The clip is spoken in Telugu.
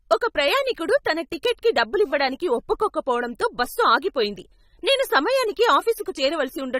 ఒక ప్రయాణీకుడు తన టికెట్కి డబ్బులివ్వడానికి ఒప్పుకోకపోవడంతో బస్సు ఆగిపోయింది. నేను సమయానికి ఆఫీసుకు చేరవలసి